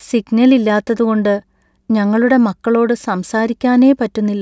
Signal ഇല്ലാത്തതുകൊണ്ട് ഞങ്ങളുടെ മക്കളോട് സംസാരിക്കാനേ പറ്റുന്നില്ലല്ലോ.